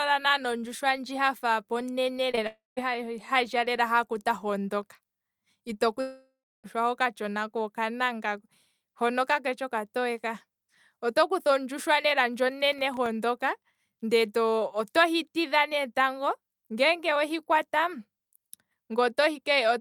ne ondjushwa ndji hafa onene halya lela hakuta hoondoka, ito kutha okandjushwa ha okatshona kookananga, hono kakeshi oka towe ka, oto kutha ondjushwa ndji onene hoondoka, otohi tidha ne tango ngeenge wehi kwata, ngwee